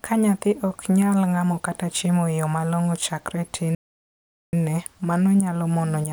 Ka nyathi ok nyal ng'amo kata chiemo e yo malong'o chakre e tinne, mano nyalo mono